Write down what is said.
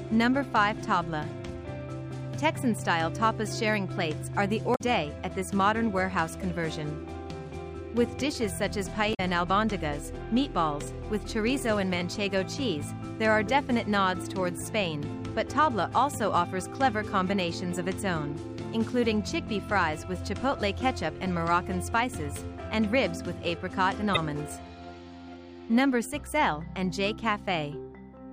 Number 5 Tabla. Texan-style tapas sharing plates are the order day at this modern warehouse conversion with dishes such as paella and albondigas, meatballs, with chorizo and manchego cheese, there are definite nods towards Spain, but tabla also offers clever combinations of its own, including chickpea fries with chipotle ketchup and Moroccan spices, and ribs with apricot and almonds. Number 6L and J Cafe